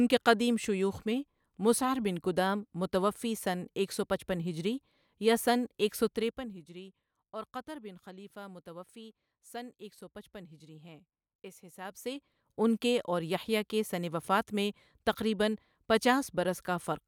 ان کے قدیم شیوخ میں مسعر بن کدام متوفی سنہ ایک سو پچپن ہجری یا سنہ ایک سو تِریپن ہجری اور قطر بن خلیفہ متوفی سنہ ایک سو پچپن ہجری ہیں، اس حساب سے ان کے اور یحییٰ کے سنہ وفات میں تقریباً پچاس برس کا فرق